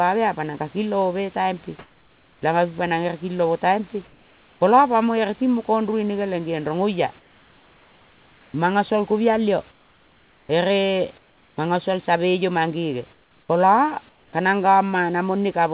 buavea. Panang ka kilo mome taimpe. Lamaping panang ere kilomo taimpe kola pamo ereti mo kong ruene geleng rong oia manga sol kovial lo ere manga sol savee io mang gene. Kola kanang gang mana mone kamo